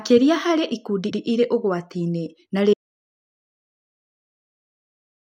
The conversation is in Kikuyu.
Makĩria harĩ ikundi iria irĩ ũgwati-inĩ na rĩrĩa